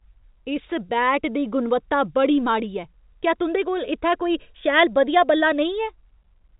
इस बैट दी गुणवत्ता बड़ी माड़ी ऐ। क्या तुं'दे कोल इत्थै कोई शैल बधिया बल्ला नेईं है?